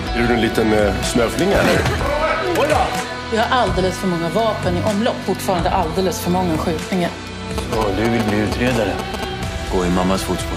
Är du en liten eh, snöflinga eller? Vi har alldeles för många vapen i omlopp. Fortfarande alldeles för många skjutningar. Så du vill bli utredare? gå i mammas fotspår.